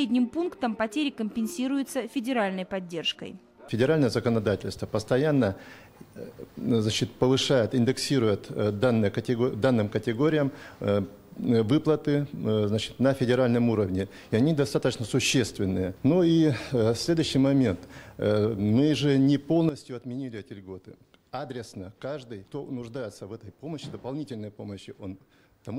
пунктам потери компенсируются федеральной поддержкой. Федеральное законодательство постоянно э, значит, повышает, индексирует э, данные категори данным категориям э, Э, выплаты э, значит, на федеральном уровне. И они достаточно существенные. Ну и э, следующий момент. Мы же не полностью отменили эти льготы адресно каждый, кто нуждается в этой помощи, дополнительной помощи, он тому